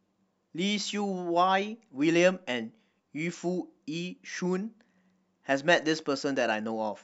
Lee Siew Wai William and Yu Foo Yee Shoon has met this person that I know of